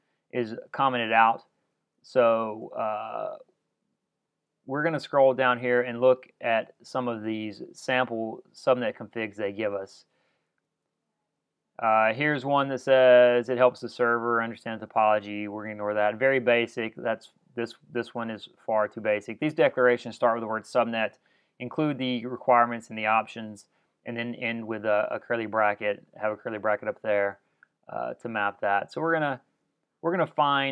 is commented out. So uh, we're going to scroll down here and look at some of these sample subnet configs they give us. Uh, here's one that says it helps the server understand topology. We're going to ignore that. Very basic. That's this. This one is far too basic. These declarations start with the word subnet include the requirements and the options, and then end with a, a curly bracket, have a curly bracket up there uh, to map that. So we're gonna we're gonna find